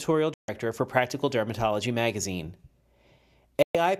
Editorial Director for Practical Dermatology Magazine. AI